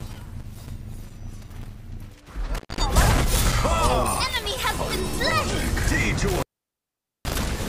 Oh. Enemy has been slain! Did